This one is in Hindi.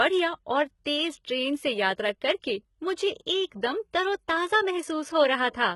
बढ़िया और तेज़ ट्रेन से यात्रा करके मुझे एकदम तरोताजा महसूस हो रहा था।